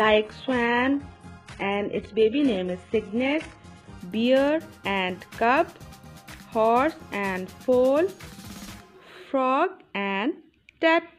like swan and its baby name is cygnet, bear and cub, horse and foal, frog and tadpole.